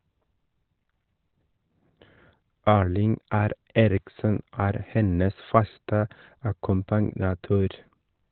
Erling R. Eriksen er hennes faste akkompagnatør.